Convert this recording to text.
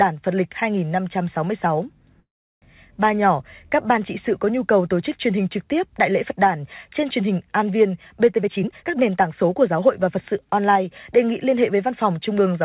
đản Phật lịch 2566. Ba nhỏ, các ban trị sự có nhu cầu tổ chức truyền hình trực tiếp Đại lễ Phật đản trên truyền hình An Viên, BTV9, các nền tảng số của giáo hội và Phật sự online đề nghị liên hệ với Văn phòng Trung ương Giáo